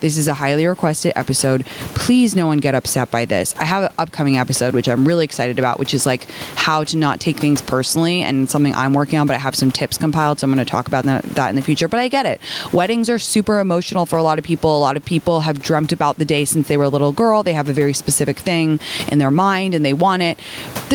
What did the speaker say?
This is a highly requested episode. Please, no one get upset by this. I have an upcoming episode, which I'm really excited about, which is like how to not take things personally and something I'm working on, but I have some tips compiled. So I'm going to talk about that in the future. But I get it. Weddings are super emotional for a lot of people. A lot of people have dreamt about the day since they were a little girl. They have a very specific thing in their mind and they want it.